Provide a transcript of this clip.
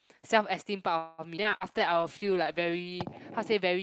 self esteem part of me then I I after that I will feel like very how to say